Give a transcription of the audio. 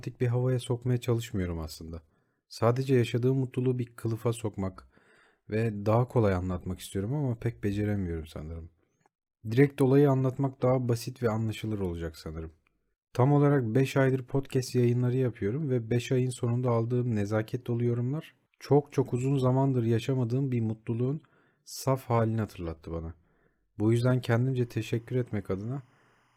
bir havaya sokmaya çalışmıyorum aslında. Sadece yaşadığım mutluluğu bir kılıfa sokmak ve daha kolay anlatmak istiyorum ama pek beceremiyorum sanırım. Direkt olayı anlatmak daha basit ve anlaşılır olacak sanırım. Tam olarak 5 aydır podcast yayınları yapıyorum ve 5 ayın sonunda aldığım nezaket dolu yorumlar çok çok uzun zamandır yaşamadığım bir mutluluğun saf halini hatırlattı bana. Bu yüzden kendimce teşekkür etmek adına